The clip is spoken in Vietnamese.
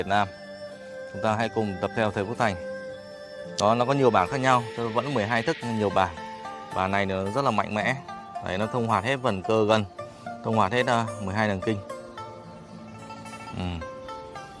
việt nam chúng ta hãy cùng tập theo thầy quốc thành đó nó có nhiều bản khác nhau tôi vẫn 12 thức nhiều bản và này nó rất là mạnh mẽ đấy nó thông hoạt hết phần cơ gần thông hoạt hết 12 à, đường kinh ừ.